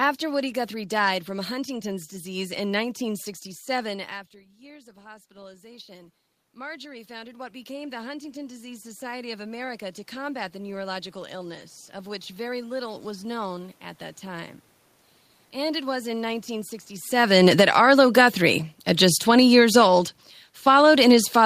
After Woody Guthrie died from Huntington's disease in 1967, after years of hospitalization, Marjorie founded what became the Huntington Disease Society of America to combat the neurological illness, of which very little was known at that time. And it was in 1967 that Arlo Guthrie, at just 20 years old, followed in his father's